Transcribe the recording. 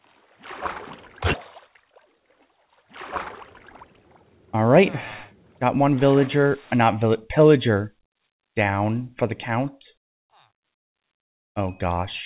Alright. Got one villager, uh, not vill pillager, down for the count. Oh gosh.